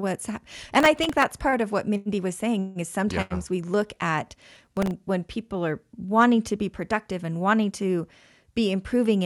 what's. happening. and I think that's part of what Mindy was saying is sometimes yeah. we look at when when people are wanting to be productive and wanting to be improving